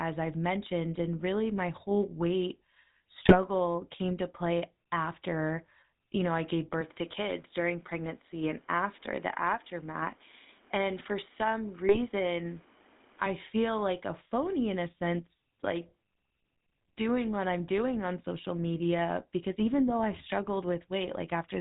as I've mentioned, and really my whole weight struggle came to play after, you know, I gave birth to kids during pregnancy and after the aftermath. And for some reason, I feel like a phony in a sense, like doing what I'm doing on social media because even though I struggled with weight, like after